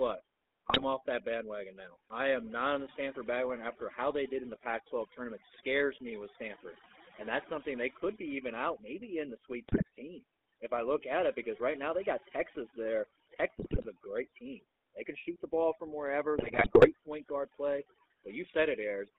what? I'm off that bandwagon now. I am not on the Stanford bandwagon after how they did in the Pac 12 tournament. Scares me with Stanford. And that's something they could be even out, maybe in the Sweet 16, if I look at it, because right now they got Texas there. Texas is a great team. They can shoot the ball from wherever, they got great point guard play. But you said it, Ayers.